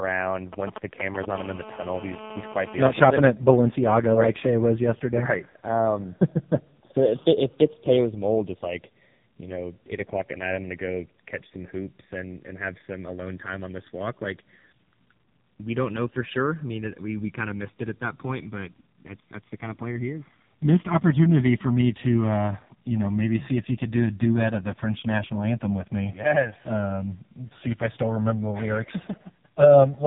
around. Once the camera's on him in the tunnel, he's he's quite the not opposite. shopping at Balenciaga right. like Shai was yesterday. Right. Um, so it fit, it fits Teo's mold. It's like you know, eight o'clock at night, I'm going to go catch some hoops and, and have some alone time on this walk. Like, we don't know for sure. I mean, it, we, we kind of missed it at that point, but that's, that's the kind of player he is. Missed opportunity for me to, uh, you know, maybe see if he could do a duet of the French national anthem with me. Yes. Um, see if I still remember the lyrics. um,